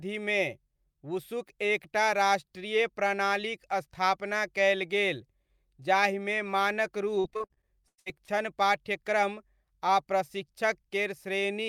अवधिमे, वुशुक एक टा राष्ट्रीय प्रणालीक स्थापना कयल गेल जाहिमे मानक रूप, शिक्षण पाठ्यक्रम आ प्रशिक्षक केर